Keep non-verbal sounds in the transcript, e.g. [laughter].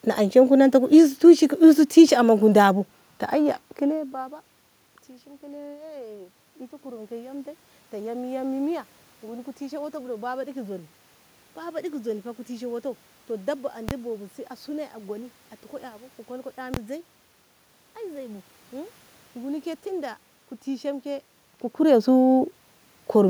na anshenku ku onsu tishi ku onsu tishi amma ku dabu ta aiya kile baba tishim kile itu koro yam dai ta yam yam miye nguni ngu tishe woto buɗo babaɗi ki zoni babaɗi ki zoni fa ngu tishe woto dabba andi bo bu si a suna a goli tiko ƙabu ku kolko ɗamin zei bi ai zeibu [hesitation] nguni ke tunda ngu tishi kem ku kure su koru